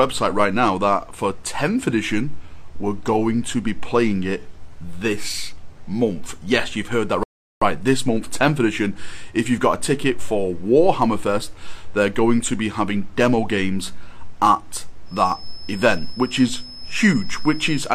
website right now that for 10th edition we're going to be playing it this month. Yes, you've heard that right. This month, 10th edition, if you've got a ticket for Warhammer Fest, they're going to be having demo games at that event, which is huge, which is